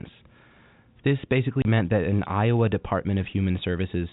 This basically meant that an Iowa Department of Human Services